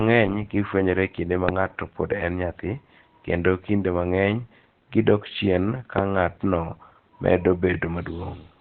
mang�eny, gifwenyore e kinde ma ng�ato pod en nyathi kendo kinde mang�eny gidok chen ka ng�atno medo bedo maduong�.